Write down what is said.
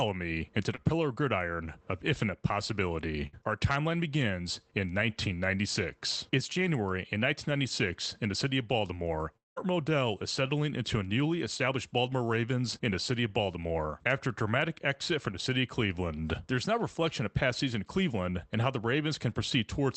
me into the Parallel Gridiron of infinite possibility. Our timeline begins in 1996. It's January in 1996 in the city of Baltimore, Art Modell is settling into a newly established Baltimore Ravens in the city of Baltimore after a dramatic exit from the city of Cleveland. There's now reflection of past season in Cleveland and how the Ravens can proceed toward